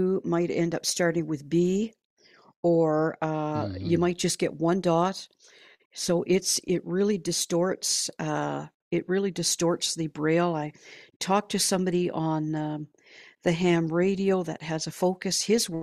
might end up starting with B, or uh, mm-hmm. you might just get one dot. So it's it really distorts uh, it really distorts the braille. I talked to somebody on um, the ham radio that has a focus. His